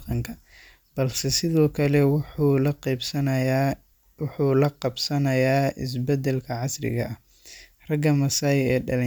dhaqanka, balse sidoo kale wuxuu la qeebsanaya wuxuu la qabsanayaa isbeddelka casriga ah. Ragga Maasai ee